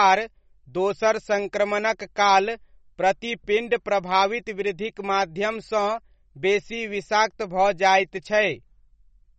दोसर सङ्क्रमणक काल प्रतिपिण्ड प्रभावित वृद्धिक माध्यमसँ बेसी विषाक्त भऽ जाइत छै।